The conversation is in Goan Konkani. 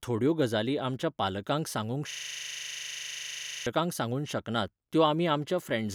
थोड्यो गजाली आमच्या पालकांक सांगूंक शिक्षकांक सांगूक शकनात त्यो आमी आमच्या फ्रेण्डजांक